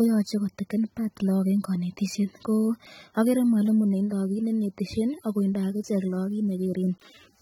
koyache koek part nebo kanetisyet ,agere mwalimu neindo kartasit neneten lagok akotindo lagok kitabusyek